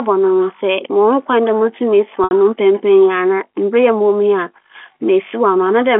etwa mu na mbom dza ͻwͻ m'enyim na morodwen ho na sɛ muhu dza ͻwͻ m'enyim a ͻbɛdandan m'akwan na meehu kwan a mebɛfa do a